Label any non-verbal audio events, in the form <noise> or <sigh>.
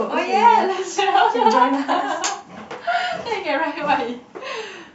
oh ya let's <laughs> then he can write what he